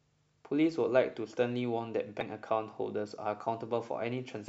police would like to sternly warn that bank account holders are accountable for any